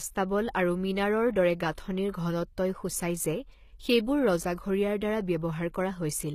আস্তাবল আৰু মিনাৰৰ দৰে গাঁথনিৰ ঘনত্বই সূচায় যে সেইবোৰ ৰজাঘৰীয়াৰ দ্বাৰা ব্যৱহাৰ কৰা হৈছিল।